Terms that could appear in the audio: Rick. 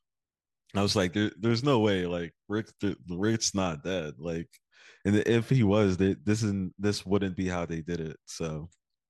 I was like, there, there's no way, like Rick, the, Rick's not dead. Like, and if he was, they, this isn't, this wouldn't be how they did it. So